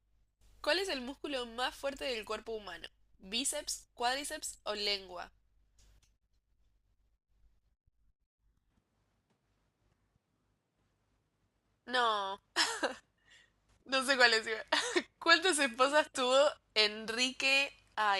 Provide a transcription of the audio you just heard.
¿Cuál es el músculo más fuerte del cuerpo humano? ¿Bíceps, cuádriceps o lengua? No, no sé cuál es. ¿Cuántas esposas tuvo Enrique? Ay,